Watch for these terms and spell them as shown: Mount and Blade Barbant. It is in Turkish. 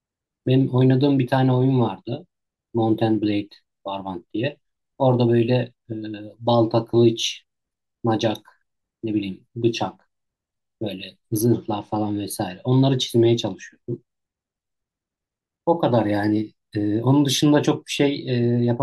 Benim oynadığım bir tane oyun vardı. Mount and Blade Barbant diye. Orada böyle e, balta, kılıç, macak, ne bileyim bıçak. Böyle zırhlar falan vesaire. Onları çizmeye çalışıyordum. O kadar yani. Ee, onun dışında çok bir şey e,